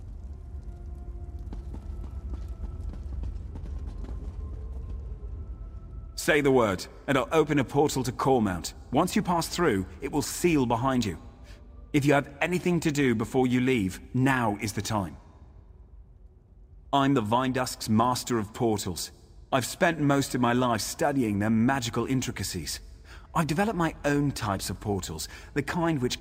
Say the word, and I'll open a portal to Cormount. Once you pass through, it will seal behind you. If you have anything to do before you leave, now is the time. I'm the Vindusk's master of portals. I've spent most of my life studying their magical intricacies. I've developed my own types of portals, the kind which